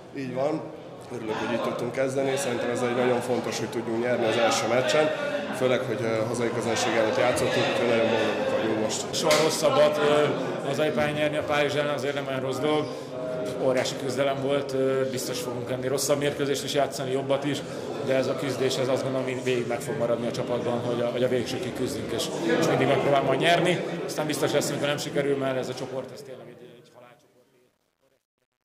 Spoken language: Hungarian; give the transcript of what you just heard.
Így van, örülök, hogy így tudtunk kezdeni, szerintem ez egy nagyon fontos, hogy tudjunk nyerni az első meccsen, főleg, hogy a hazai közönség előtt játszottunk, úgyhogy nagyon boldogok vagyunk most. Soha rosszabbat hazai pályán nyerni a Párizs ellen azért nem olyan rossz dolog, óriási küzdelem volt, biztos fogunk enni, rosszabb mérkőzést is játszani, jobbat is, de ez a küzdés, ez azt gondolom, hogy végig meg fog maradni a csapatban, hogy a, hogy a végsőkig küzdünk, és, és mindig megpróbálunk majd nyerni. Aztán biztos leszünk, ha nem sikerül, mert ez a csoport, ez tényleg egy, egy halálcsoport, óriási körbeverések